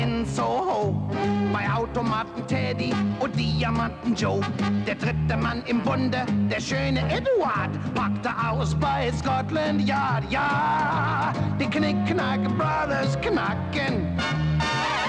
in Soho. Bei Automaten Teddy und Diamanten Joe. Der dritte Mann im Bunde, der schöne Eduard. packt er aus bei Scotland Yard, ja. Die Knickknack Brothers knacken